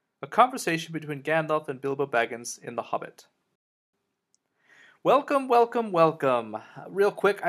A conversation between Gandalf and Bilbo Baggins in The Hobbit. Welcome, welcome, welcome. Real quick, I